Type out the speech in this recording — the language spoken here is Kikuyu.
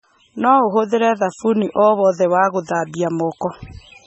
no ũhũthĩre thabuni o wothe ya gũthambia moko